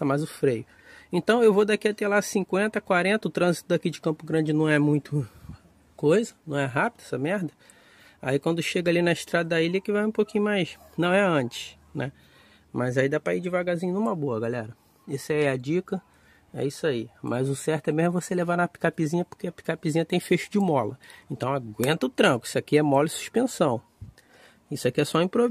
mais o freio. Então eu vou daqui até lá 50, 40, o trânsito daqui de Campo Grande não é muito coisa, não é rápido essa merda. Aí quando chega ali na estrada da ilha que vai um pouquinho mais, não é antes, né? Mas aí dá para ir devagarzinho numa boa, galera. Essa é a dica, é isso aí. Mas o certo é mesmo você levar na picapezinha, porque a picapezinha tem fecho de mola. Então aguenta o tranco, isso aqui é mole suspensão. Isso aqui é só improviso,